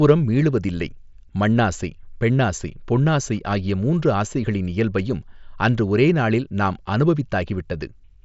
அப்புறம் மீளுவதில்லை மண்ணாசை பெண்ணாசை பொன்னாசை ஆகிய மூன்று ஆசைகளின் இயல்பையும் அன்று ஒரே நாளில் நாம் அனுபவித்தாகி விட்டது.